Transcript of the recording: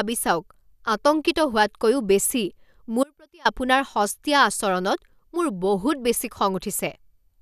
ভাবি চাওক, আতংকিত হোৱাতকৈও বেছি, মোৰ আপোনাৰ সস্তীয়া আচৰণত মোৰ বহুত বেছি খং উঠিছে।